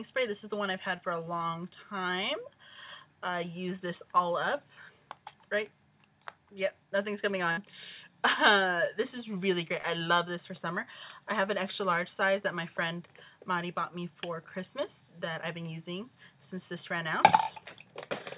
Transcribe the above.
Spray. This is the one I've had for a long time. I use this all up, right? yep, nothing's coming on. Uh, this is really great. I love this for summer. I have an extra large size that my friend Mari bought me for Christmas that I've been using since this ran out.